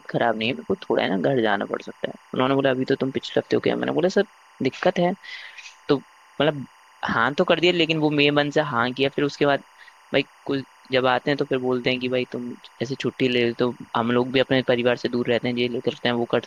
खराब नहीं है मेरे को थोड़ा है ना घर जाना पड़ सकता है उन्होंने बोला अभी तो तुम पिछले हफ्ते हो गया मैंने बोला सर दिक्कत है तो मतलब हाँ तो कर दिया लेकिन वो मे मन से हाँ किया फिर उसके बाद भाई कुछ जब आते हैं तो फिर बोलते हैं कि भाई तुम ऐसे छुट्टी ले तो हम लोग भी अपने परिवार से दूर रहते हैं ये लेते रहते हैं वो करते